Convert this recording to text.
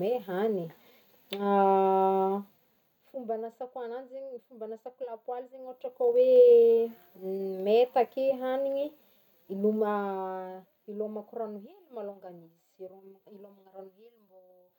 mey hagny fomba anasako ananjy zegny, fomba anasako lapoaly zegny ohatra koa hoe mey take hanigny hiloma- hilomako rano hely malongany izy hilomagny rano hely mbô